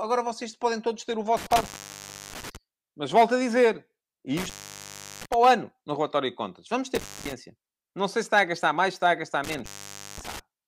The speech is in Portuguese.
Agora vocês podem todos ter o vosso Mas volto a dizer, isto para o ano no relatório de contas. Vamos ter paciência. Não sei se está a gastar mais, se está a gastar